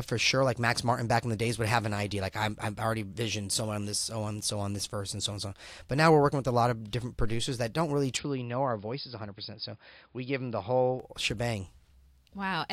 for sure, like Max Martin back in the days would have an idea, like I'm, I'm already visioned so on this, so on, so on this verse, and so on, so on. But now we're working with a lot of different producers that don't really truly know our voices 100%. So we give them the whole shebang. Wow.